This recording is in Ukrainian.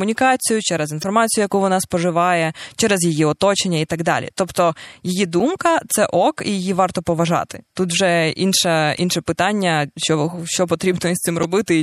комунікацію, через інформацію, яку вона споживає, через її оточення і так далі. Тобто її думка це ок, і її варто поважати. Тут вже інше інше питання, що що потрібно із цим робити, і